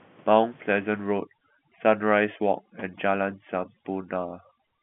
Mount Pleasant Road Sunrise Walk and Jalan Sampurna